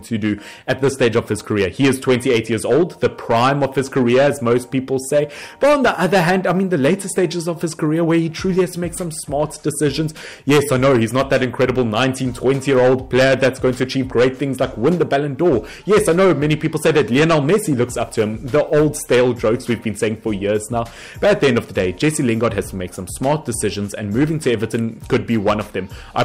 to do at this stage of his career. He is 28 years old, the prime of his career as most people say, but on the other hand, I mean, the later stages of his career where he truly has to make some smart decisions. Yes, I know he's not that incredible 19, 20 year old player that's going to achieve great things like win the Ballon d'Or. Yes, I know many people say that Lionel Messi looks up to him, the old stale jokes we've been saying for years now. But at the end of the day, Jesse Lingard has to make some smart decisions and moving to Everton could be one of them. I